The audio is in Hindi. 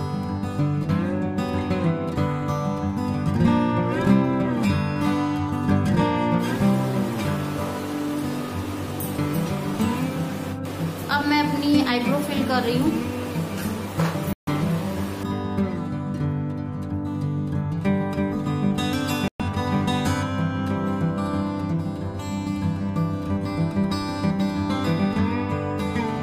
अब मैं अपनी आईब्रो फिल कर रही हूँ